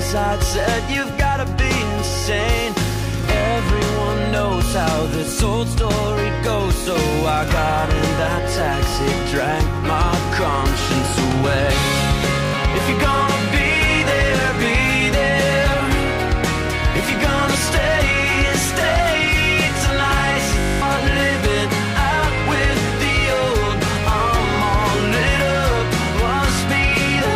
side said you've gotta be insane Everyone knows how this old story goes So I got in that taxi, drank my conscience away If you're gonna